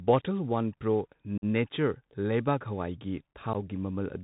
ꯕꯣꯇꯜ one pro nature ꯂꯩꯕꯥꯛ ꯍꯋꯥꯏꯒꯤ ꯊꯥꯎꯒꯤ ꯃꯃꯜ